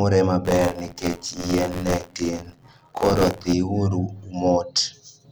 maber nikech yien ne tin, koro dhi uru umot